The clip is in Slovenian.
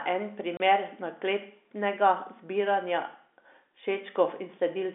en primer naklepnega zbiranja všečkov in sledilcev.